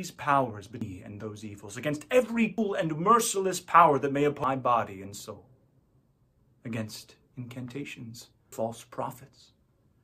powers between me and those evils, against every cruel and merciless power that may oppose my body and soul, against incantations false prophets